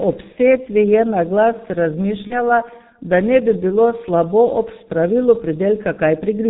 ob setvi je na glas razmišljala, da ne bi bilo slabo ob spravilu pridelka kaj